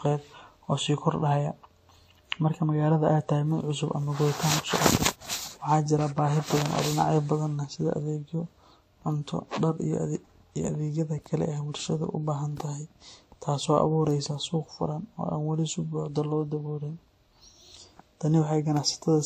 oo sii kordhaya. Marka magaalada ay tahay mid cusub ama koritaan ku socota, waxaa jira baahi badan oo dhinacyo badan leh sida adeegyo, cunto, dhar, iyo adeegyada kale ee bulshadu u baahan tahay, taasoo abuuraysa suuq furan oo aan weli si buuxda loo daboolin. Tani waxay ganacsatada